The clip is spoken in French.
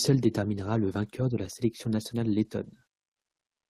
seul déterminera le vainqueur de la sélection nationale lettone.